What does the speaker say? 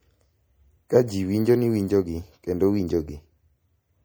Ka ji winjo ni winjogi kendo winjogi,